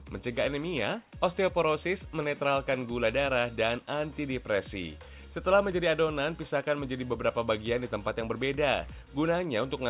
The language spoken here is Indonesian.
mencegah anemia, osteoporosis, menetralkan gula darah, dan antidepresi. Setelah menjadi adonan, pisahkan menjadi beberapa bagian di tempat yang berbeda. Gunanya untuk